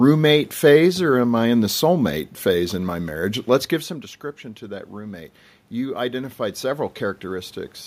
roommate phase, or am I in the soulmate phase in my marriage? Let's give some description to that roommate. You identified several characteristics